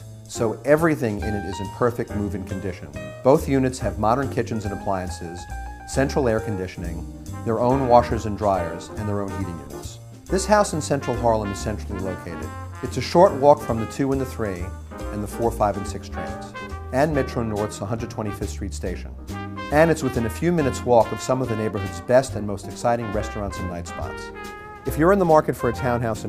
so everything in it is in perfect move-in condition. Both units have modern kitchens and appliances, central air conditioning, their own washers and dryers, and their own heating units. This house in central Harlem is centrally located. It's a short walk from the 2 and the 3 and the 4, 5, and 6 trains, and Metro North's 125th Street station. And it's within a few minutes walk of some of the neighborhood's best and most exciting restaurants and night spots. If you're in the market for a townhouse in